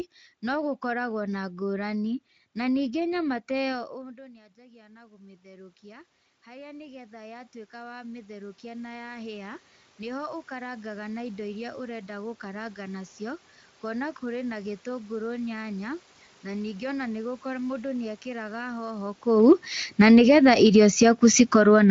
No gũkoragwo na ngũrani. Na ningĩ nyama ta ĩyo mũndũ nĩ anjagia na kũmĩtherũkia, harĩa ni getha yatũĩka wamĩtherũkia na ya hĩa, nĩ ho ũkarangaga na indo iria urenda gũkaranga na cio, kuona kũrĩ na gĩtũngũrũ, nyanya, na ningĩ o na mũndũ nĩ ekĩraga hoho kũu na nĩ getha irio ciaku cikorwo